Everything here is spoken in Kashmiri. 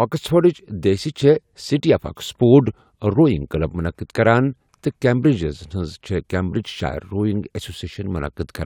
آکسفورڈٕچ دیسی چھِ City of Oxford Rowing Club منعقد کران تہٕ کیمبرجزَن ہٕنٛز چھِ Cambridgeshire Rowing Association منعقد